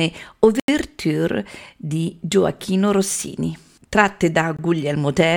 ouverture di Gioacchino Rossini, tratte da Guglielmo Tell,